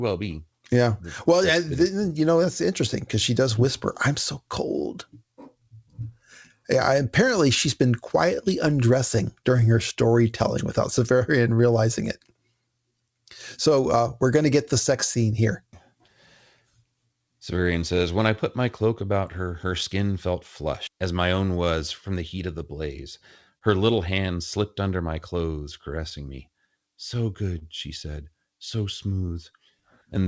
well be. Yeah. Well, you know, that's interesting because she does whisper, I'm so cold. Yeah, I, apparently, she's been quietly undressing during her storytelling without Severian realizing it. So uh, we're going to get the sex scene here. Severian says, When I put my cloak about her, her skin felt flushed, as my own was from the heat of the blaze. Her little hand slipped under my clothes, caressing me. So good, she said, so smooth and